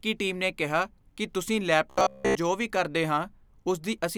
team ਨੇ ਕਿਹਾ ਕਿ ਤਸੀਂ ਲੈਪਟਾਪ 'ਤੇ ਜੋ ਵੀ ਕਰਦੇ ਹਾਂ ਉਸ ਦੀ ਅਸੀਂ